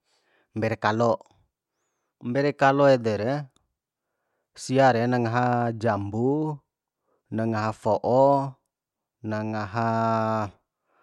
mbere kalo mbere kalo ede re sia re na ngaha jambu na ngaha fo'o na ngaha